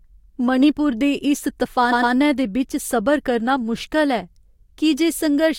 मणिपुर दे इस तफानै दे बिच्च सबर करना मुश्कल ऐ, की जे संघर्शै